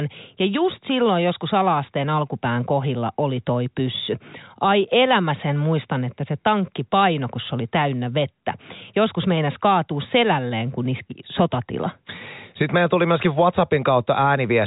ja just silloin joskus alaasteen alkupään kohilla oli toi pyssy. Ai elämä sen muistan, että se tankki paino, kun se oli täynnä vettä. Joskus meinas kaatuu selälleen, kun iski sotatila. Sitten meillä tuli myöskin WhatsAppin kautta ääniviesti